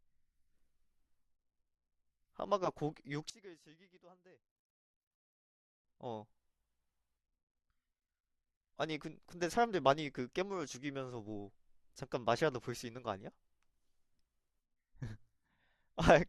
하마가 고 육식을 즐기기도 한데. 어. 아니 근, 근데 사람들이 많이 그 깨물어 죽이면서 뭐 잠깐 맛이라도 볼 수 있는 거 아니야? 아